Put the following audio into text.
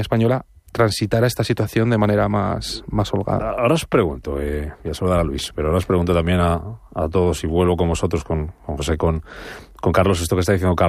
española transitara esta situación de manera más, más holgada. Ahora os pregunto, ya se lo saludar a Luis, pero ahora os pregunto también a, a todos y vuelvo con vosotros, con, con José, con, con Carlos esto que está diciendo